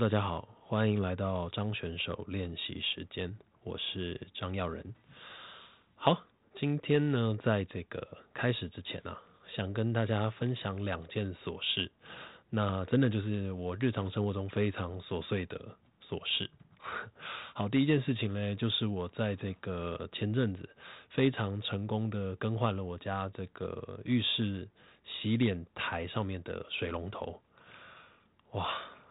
大家好，欢迎来到张选手练习时间，我是张耀仁。好，今天呢，在这个开始之前啊，想跟大家分享两件琐事，那真的就是我日常生活中非常琐碎的琐事。好，第一件事情呢，就是我在这个前阵子非常成功的更换了我家这个浴室洗脸台上面的水龙头，哇！